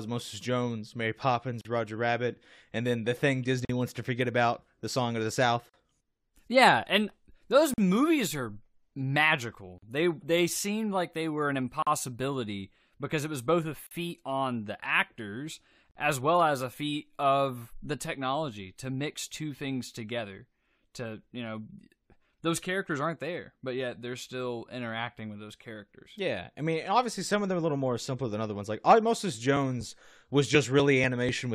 Osmosis Jones, Mary Poppins, Roger Rabbit, and then the thing Disney wants to forget about, the Song of the South. Yeah, and those movies are magical. They they seemed like they were an impossibility because it was both a feat on the actors as well as a feat of the technology to mix two things together to you know those characters aren't there but yet they're still interacting with those characters yeah i mean obviously some of them are a little more simpler than other ones like osmosis jones was just really animation